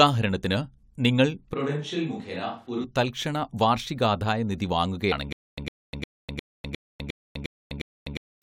ഉദാഹരണത്തിന്, നിങ്ങൾ പ്രുഡൻഷ്യൽ മുഖേന ഒരു തല്‍ക്ഷണ വാര്‍ഷികാദായനിധി വാങ്ങുകയാണെങ്കിൽ,